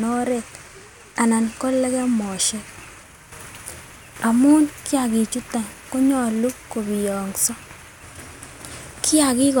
oret anan ko lekemoshek amun kiyakik chuton konyolu kopiyokso. Kiyaki